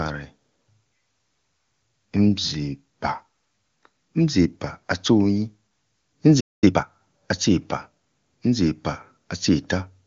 e-hei-ah-tcheigu-ah-tcha-aren, mzi-eipa, mzi-eipa-ah-tcho'hn-onyi, mzi-eopa-ah-tchei-eipa, mzi-eipa-ah-tchei-ettah,